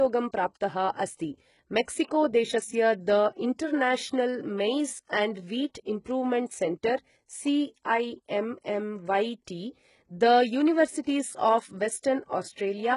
प्राप्तः अस्ति मेक्सिको देशस्य the international maize and wheat improvement centre CIMMYT, the universities of western Australia